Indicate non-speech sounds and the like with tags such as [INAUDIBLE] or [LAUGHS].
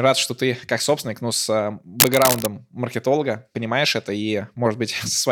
рад, что ты, как собственник, ну, с э, бэкграундом маркетолога понимаешь это и, может быть, [LAUGHS] со